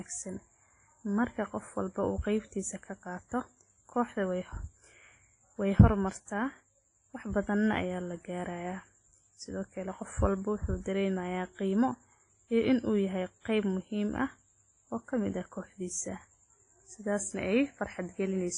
wanagsan marka uu qof wlbo uu qeybtisa kaqato koxda wey hormarta wax badan aya lagaraya sido kale qof walbo wuxu daremaya qimo iyo inu yahay qeyb muhiim eh ee kamid ah koxdosa sidasna ey farxad galineyso